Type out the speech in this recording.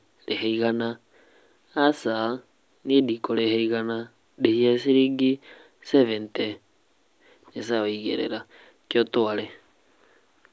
rĩha igana aca niĩ ndikũrĩha igana ndĩhia ciringi seventy nĩ sawa igĩrĩra kee ũtware